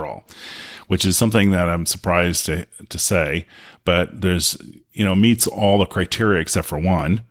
all, which is something that I'm surprised to, to say, but there's, you know, meets all the criteria except for one,